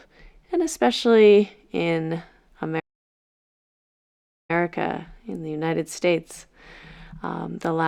and especially in America, in the United States. Um, the